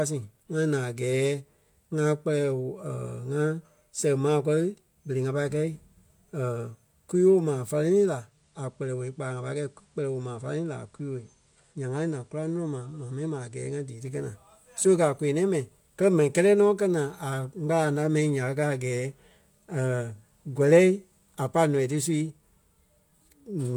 Thousand ŋa lí naa a gɛɛ ŋá kpɛlɛɛ woo ŋa sɛŋ maa kɔri berei ŋa pai kɛ̂i kwii-woo maa fálenii la a kpɛlɛɛ kpa ŋa pai kɛi kpɛlɛɛ woo maa fálenii la a kwii-woo. Nyaŋ ŋá li naa goraŋ tɔnɔ ma maa mɛni ma a gɛɛ ŋá dii ti kɛ naa. So e kɛ̀ a koi-nɛ̃ɛ mɛni kɛlɛ mɛni kɛtɛ nɔ kɛ́ naa a kpalaŋ la mɛni ya ɓé kɛ̀ a gɛɛ kɔlɛi a pai nɔii ti su